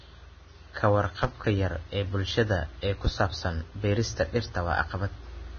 Ka warqabka yar ee bulshada ee ku saabsan beerista dhirta waa caqabad.